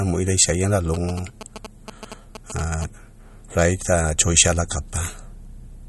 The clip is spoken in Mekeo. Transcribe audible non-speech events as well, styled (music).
amui laisai, lalogo a (unintelligible) alakapa.